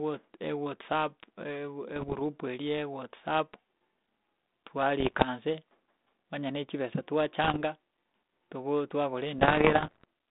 what ewhatsapp eee egurupu eria ya whatsapp twarika nse, onye na echibesa twachanga, togoo twagora endagera